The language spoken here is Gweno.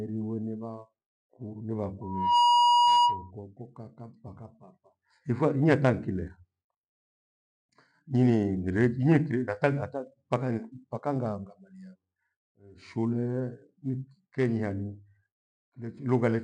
tireriwe nevaa ku- neva kurerwe koko, koko, kaka mpaka papa ifwa inyanta nkileha. Nyini ighire- inyie chiri ngata- ngata mpakani mpaka nga- ngamalia shulee nki kenyi hani, lechi- lugha